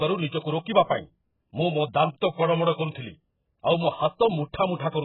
ନିଜକୁ ରୋକିବା ପାଇଁ ମୁଁ ମୋ ଦାନ୍ତ କଡ଼ମଡ଼ କରୁଥିଲି ଆଉ ମୋ ହାତ ମୁଠା ମୁଠା